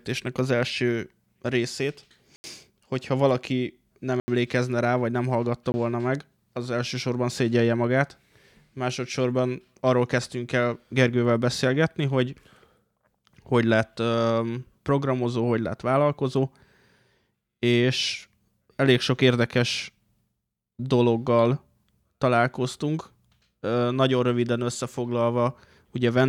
az első részét, hogyha valaki nem emlékezne rá, vagy nem hallgatta volna meg, az elsősorban szégyelje magát, másodszorban arról kezdtünk el Gergővel beszélgetni, hogy hogy lett programozó, hogy lett vállalkozó, és elég sok érdekes dologgal találkoztunk. Nagyon röviden összefoglalva, ugye